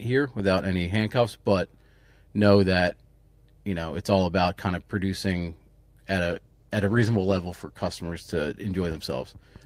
here without any handcuffs, but know that you know it's all about kind of producing at a at a reasonable level for customers to enjoy themselves.